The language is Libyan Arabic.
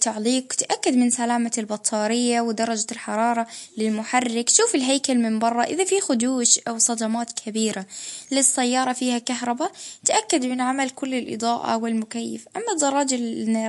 تأكد أنهم حالتهم كويسة، الوثائق شوف الورج السيارة اذا كان فش حا في شى مشكلة، وتجربة السواجة خذها في دورة